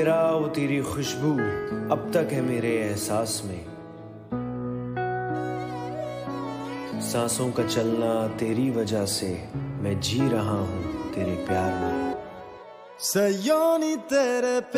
तेरा वो तेरी खुशबू अब तक है मेरे एहसास में सांसों का चलना तेरी वजह से मैं जी रहा हूं तेरे प्यार में सयोनी तेरे